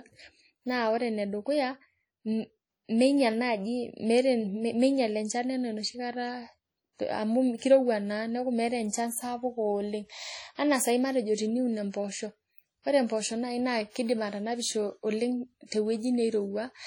nedukuya meinyal naaji enchan ena noshikata amu keireuwa naa naaku meatae enchan sapuk oleng, anaa saii matejo teniun emposho, ore emposho nai naa keidim atanapisho oleng teweji neirewua